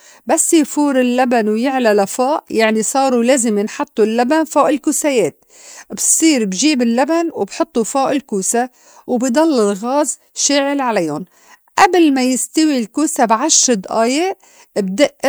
بس يفور اللّبن ويعلى لفوء يعني صارو لازِم ينحطّو اللّبن فوء الكوسايات بصير بجيب اللّبن وبحطّو فوء الكوسا وبي ضل الغاز شاعِل عليُن، أبل ما يستوي الكوسا بعشر دئايئ بدئلُّن